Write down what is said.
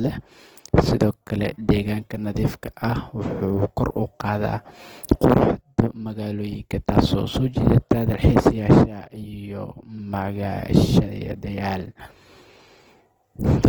leh. Sidoo kale, deegaanka nadiifka ah wuxuu kor u qaadaa quruxda magaalooyinka, taasoo soo jiidato dalxiisayaasha iyo dadka reer magaalo.